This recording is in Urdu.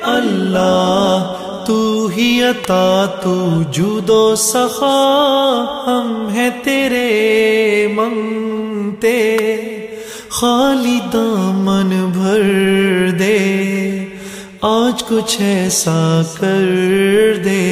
اللہ ہی عطا تو جود و سخا ہم ہیں تیرے منگتے خالی دامن بھر دے آج کچھ ایسا کر دے